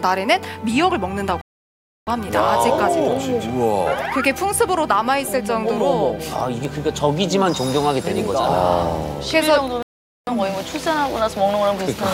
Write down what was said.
날에는 미역을 먹는다고 합니다. 아직까지도. 그게 풍습으로 남아있을 정도로 아 이게 그러니까 적이지만 존경하게 되는 그러니까. 거잖아. 그 그래서- 정도면 거의 뭐 출산하고 나서 먹는 거랑 그러니까.